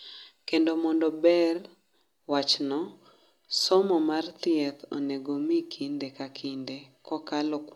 Kendo bende ber wachno somo mar thieth onego mi kinde ka kinde, kokalo